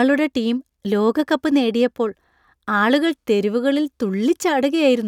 തങ്ങളുടെ ടീം ലോകകപ്പ് നേടിയപ്പോൾ ആളുകൾ തെരുവുകളിൽ തുള്ളിച്ചാടുകയായിരുന്നു.